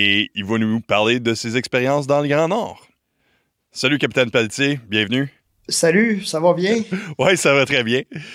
et il va nous parler de ses expériences dans le Grand Nord. Salut Capitaine Pelletier, bienvenue. Salut, ça va bien? oui, ça va très bien.